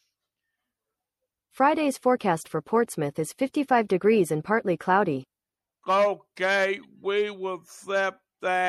Friday's forecast for Portsmouth is 55 degrees and partly cloudy. Okay, we will accept